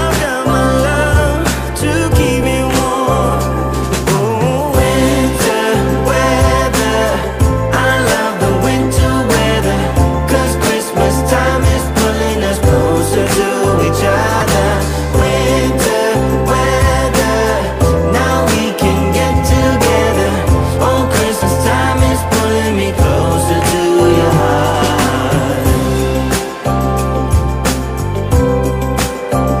time